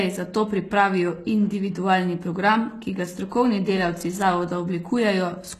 zato pripravijo individualni program, ki ga strokovni delavci zavoda oblikujejo